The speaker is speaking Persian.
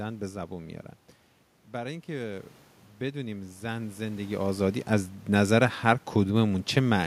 میدن به زبون میارن برای اینکه بدونیم زن زندگی آزادی از نظر هر کدوممون چه معنی